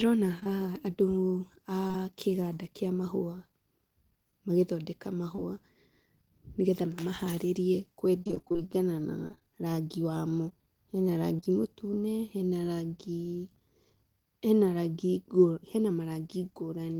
Ndĩrona haha andũ a kĩganda kĩa mahũa magĩthondeka mahũa, nĩgetha mamaharĩrĩrie kwendio kũringana na rangi wamo. Hena rangi mũtune, hena marangi ngũrani,